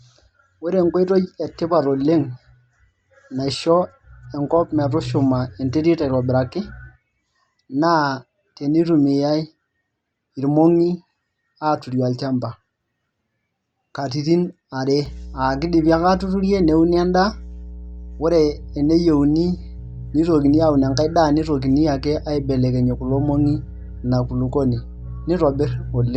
Ore enkoitoi etipat oleng naisho enkop metushuma enterit aitobiraki, naa teneitumia irmongi aaturie olchampa katitin are, aa kidimie ake aatuturie, neuni endaa, ore eneuni nitokini aun enkae, daa nitokini ake aibelekenyie kulo mong'i Ina kulupuoni neitobir oleng'.